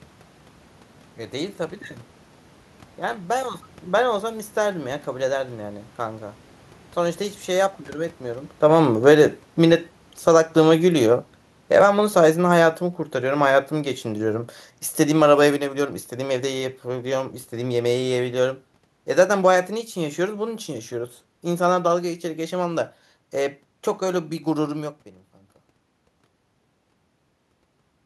Ya değil tabii de. Yani ben olsam, ben olsam isterdim ya kabul ederdim yani kanka. Sonuçta hiçbir şey yapmıyorum etmiyorum tamam mı? Böyle millet salaklığıma gülüyor. Ya ben bunun sayesinde hayatımı kurtarıyorum, hayatımı geçindiriyorum. İstediğim arabaya binebiliyorum, istediğim evde yiyebiliyorum, istediğim yemeği yiyebiliyorum. E zaten bu hayatı niçin yaşıyoruz? Bunun için yaşıyoruz. İnsanlar dalga geçerek yaşamam da e, çok öyle bir gururum yok benim kanka.